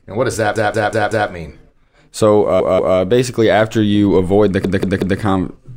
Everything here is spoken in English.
And what does that mean? So uh, basically, after you avoid the con,